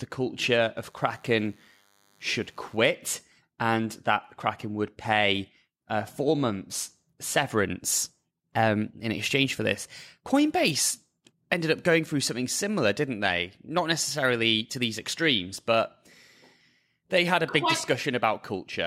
the culture of Kraken should quit and that Kraken would pay uh, four months severance um, in exchange for this. Coinbase ended up going through something similar, didn't they? Not necessarily to these extremes, but they had a big Quite- discussion about culture.